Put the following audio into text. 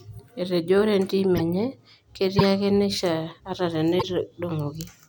Etejo ore entim enye ketii ake eneishaa ata teneidongoki.